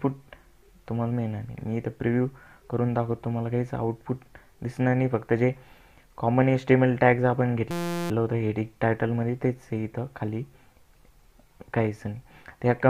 तुम्हाला मिळणार नाही मी इथं प्रिव्ह्यू करून दाखवतो तुम्हाला काहीच आउटपुट दिसणार नाही फक्त जे कॉमन एच टी टॅग्स आपण घेतलं होतं हेडिंग टायटलमध्ये तेच आहे इथं खाली काहीच नाही त्या